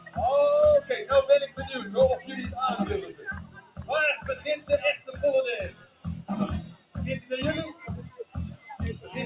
ben ik benieuwd hoor, of jullie het aandurven. Waar begint de echte Polonaise?